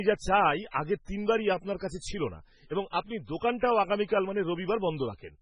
যা চাই আগের তিনবারই আপনার কাছে ছিল না এবং আপনি দোকানটাও আগামীকাল মানে রবিবার বন্ধ রাখেন।